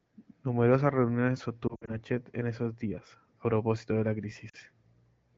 Numerosas reuniones sostuvo Pinochet en esos días, a propósito de la crisis.